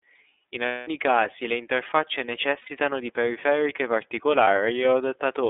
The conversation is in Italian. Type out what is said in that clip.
In alcuni casi le interfacce necessitano di periferiche particolari o adattatori.